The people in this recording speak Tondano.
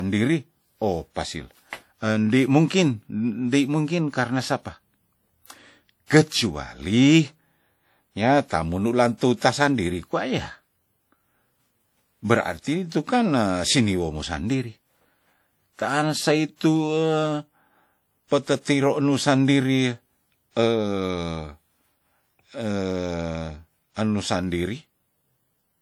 sandiri oh pasil endi mungkin ndei mungkin karna sapa kecuali yah tamundulang tuatasandiri kwa yah berarti itu kane siniwo mosandiri taan seitu peteteiro nusandiri enusandiri